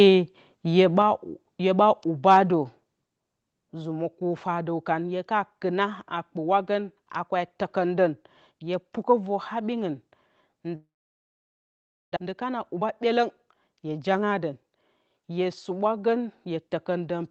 hye ɓa wɨbadǝ zɨmǝ kufadǝw kan hyeka kɨna a kpǝwagǝn a tǝkǝndǝn hye pikǝ vǝr haɓingɨn kana huba ɓelǝng hye janga dǝn hye suwa gan hye tǝkǝndǝn